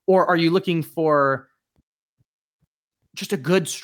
Or are you looking for just a good